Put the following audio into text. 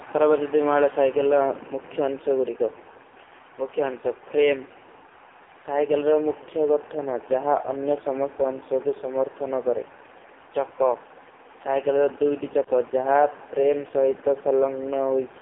ପରଵାତି ଦିମାଲ ସାଇକଲ ମୁଖ୍ଯ ଅଣ୍ଶ ଗୁଡୀ କୋ ମୁଖ୍ଯ ଆଣ୍ଶ ଫ୍ରେମ ସାଇକଲ ରା ମୁଖ୍ଯ ଗଠନ। ଜହା ଅନ୍ଯ ସମସ୍ତ ଆଣ୍ଶୋ କୁ ସମର୍ଥନ କରେଂ ଚକ୍କା ସାଇକଲ ରା ଦୂଟୀ ଚକ୍କା ଜହା ଫ୍ରେମ ସହିତ ସଲଂଗନ। ଵିଚୀ